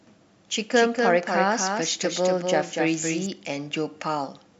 Chicken Paprikas Vegetable Jalfrezi and Jokbal